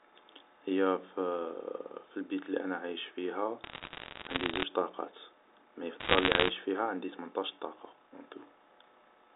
هي في ، في الي بيت اللي انا عايش فيها ، عندي زوج طاقات ، مي فدار اللي عايش فيها عندي تمنطاش طاق اون تو